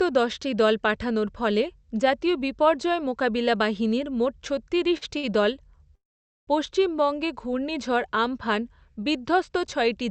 দশটি দল পাঠানোর ফলে, জাতীয় বিপর্যয় মোকাবিলা বাহিনীর মোট ছত্তিরিশটি দল, পশ্চিমবঙ্গে ঘূর্ণিঝড় আমফান বিধ্বস্ত ছয়টি